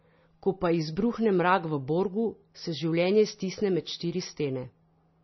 Ko pa izbruhne mrak v Borgu, se življenje stisne med štiri stene.